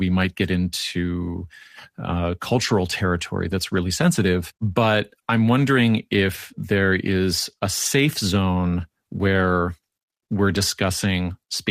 might get into uh, cultural territory that's really sensitive. But I'm wondering if there is a safe zone where we're discussing